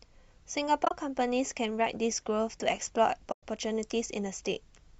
Singapore companies can ride this growth to explore opportunities in the state